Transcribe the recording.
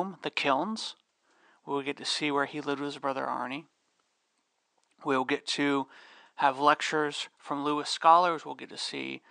the Kilns. We will get to see where he lived with his brother Warnie. We'll get to have lectures from Lewis scholars. We'll get to see